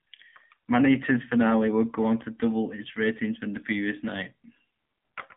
Maneaters finale would go on to double its ratings from the previous night.